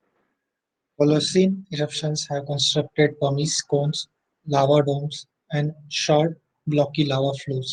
Holocene eruptions have constructed pumice cones, lava domes, and short, blocky lava flows.